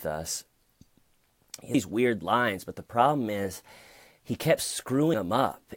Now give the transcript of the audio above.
us," He has these weird lines, but the problem is he kept screwing them up